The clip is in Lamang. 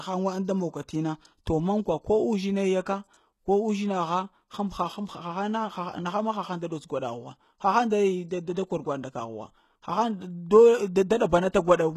nahaŋ wa ŋ da mog ka tina to mankwa ko uzhine yaka ko uzhinaha, həm ba həm bi hahaŋ na ha nahaŋ ma ha haŋ da ɗots gwaɗahuwa, ha haŋ da-da da kor gwaɗa huwa, ha haŋ da-da da kor gwaɗa nda kah wa, hahaŋ do da ɗabanata gwaɗ